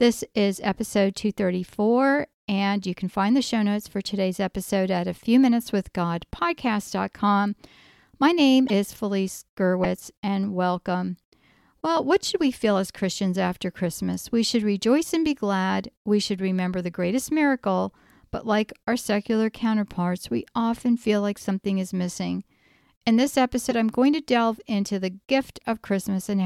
This is episode 234, and you can find the show notes for today's episode at a few minutes with God podcast.com. My name is Felice Gerwitz, and welcome. Well, what should we feel as Christians after Christmas? We should rejoice and be glad. We should remember the greatest miracle but like our secular counterparts, we often feel like something is missing. In this episode, I'm going to delve into the gift of Christmas and